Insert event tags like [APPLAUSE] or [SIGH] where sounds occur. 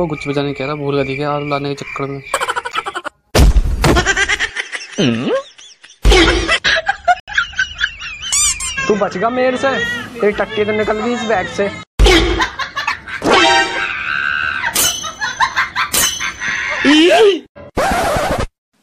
पर कुछ बचाने कह रहा भूल गया दिखे आलू लाने के चक्कर में तू बच गया मेरे से तेरी टट्टी तो निकल गई इस बैग से [LAUGHS] ई